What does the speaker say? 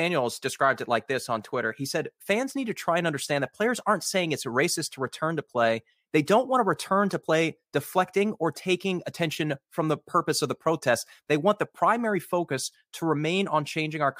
Daniels described it like this on Twitter. He said, Fans need to try and understand that players aren't saying it's racist to return to play. They don't want to return to play deflecting or taking attention from the purpose of the protest. They want the primary focus to remain on changing our